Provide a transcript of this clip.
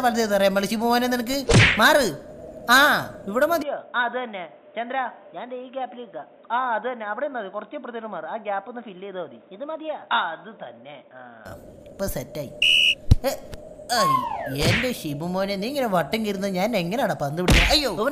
വലത്തേത് അറിയാൻ പാടില്ല ശിവമോനെ നിനക്ക് മാറ് ആ ഇവിടെ മതിയോ ആ അത് തന്നെ ചന്ദ്ര ഞാൻ ഈ ഗ്യാപ്പിലേക്ക് ആ അത് തന്നെ അവിടെ നിന്നാ കുറച്ച് ഇപ്പുറത്തേക്ക് മാറും ആ ഗ്യാപ്പ് ഒന്ന് ഫില്ല് ചെയ്താൽ മതി ഇത് മതിയാ ആ അത് തന്നെ ആ ഇപ്പൊ സെറ്റായി എന്റെ ഷിബുമോനെ നീ ഇങ്ങനെ വട്ടം കീരുന്നത് ഞാൻ എങ്ങനെയാണ് പന്ത് വിടുന്നത് അയ്യോ